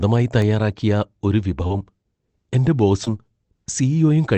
സ്വന്തമായി തയ്യാറാക്കിയ ഒരു വിഭവം എന്റെ ബോസും സി.ഇ.ഒ.യും